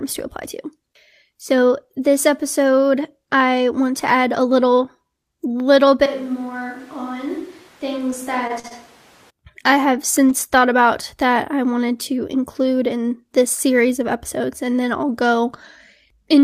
to apply to. So, this episode, I want to add a little little bit more on things that I have since thought about that I wanted to include in this series of episodes, and then I'll go